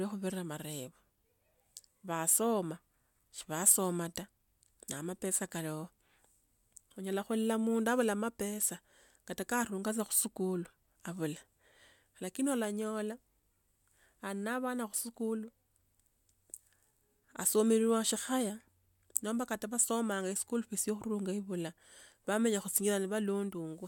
khuvira marevo. Vasoma shivasoma ta na mapesa kata kayaho. Onyela khulala mundu avula mapesa kata karunga khuskulu kavola lakini olanyala ali na vana khuskulu asamirwa shikhaya nomba kata vasomanga e school fees yo khurunga ivula. Vamenya khutsinjira nivalondinya,